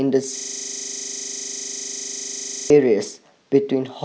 idiosyncratic various between